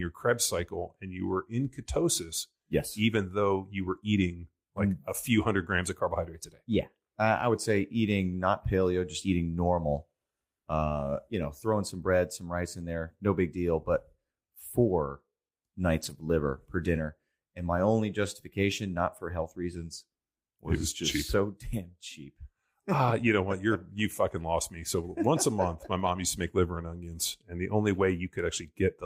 your Krebs cycle and you were in ketosis. Yes. Even though you were eating like mm. a few hundred grams of carbohydrates a day. Yeah. Uh, I would say eating not paleo, just eating normal. Uh, you know, throwing some bread, some rice in there, no big deal. But for nights of liver per dinner. And my only justification, not for health reasons, was, it was just cheap. so damn cheap. Ah, uh, you know what? You're you fucking lost me. So once a month, my mom used to make liver and onions, and the only way you could actually get the